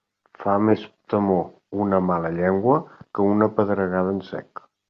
Fa més temor una mala llengua que una pedregada en sec.